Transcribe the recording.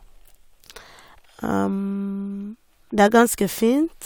Det er ganske fint.